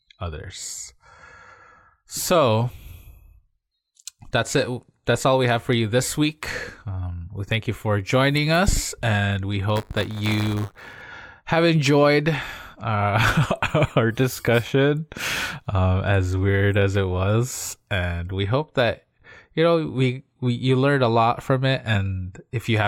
others. So that's it. That's all we have for you this week. Um, we thank you for joining us, and we hope that you have enjoyed uh, our discussion, uh, as weird as it was. And we hope that you know we, we you learned a lot from it. And if you